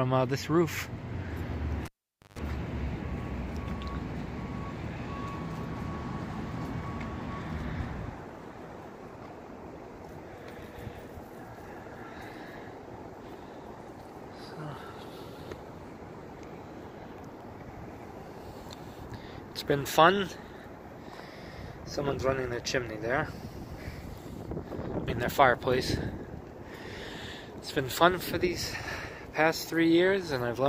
uh, this roof. It's been fun. Someone's running their chimney there. I mean, their fireplace. It's been fun for these past three years, and I've